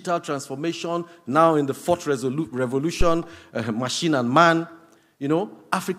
transformation, now in the fourth revolution, uh, machine and man. You know, Africa